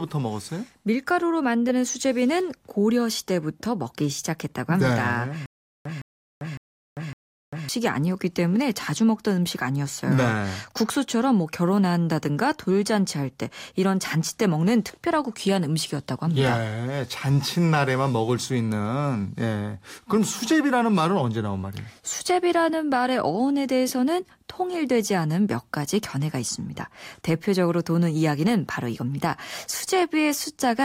먹었어요? 밀가루로 만드는 수제비는 고려 시대부터 먹기 시작했다고 합니다. 네. 곡식이 아니었기 때문에 자주 먹던 음식 아니었어요. 네. 국수처럼 뭐 결혼한다든가 돌잔치 할 때 이런 잔치 때 먹는 특별하고 귀한 음식이었다고 합니다. 예, 잔칫날에만 먹을 수 있는 예. 그럼 수제비라는 말은 언제 나온 말이에요? 수제비라는 말의 어원에 대해서는 통일되지 않은 몇 가지 견해가 있습니다. 대표적으로 도는 이야기는 바로 이겁니다. 수제비의 숫자가